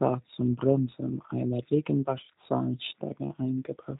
war zum Bremsen eine Riggenbach-Zahnstange eingebaut.